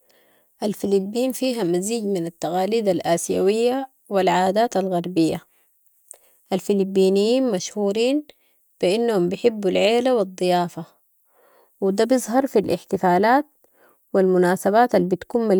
الفلبين فيها مزيج من التقاليد الآسيوية و العادات الغربية. الفلبينيين مشهورين بانهم بحبوا العيلة و الضيافة و ده بظهر في الاحتفالات و المناسبات البتكون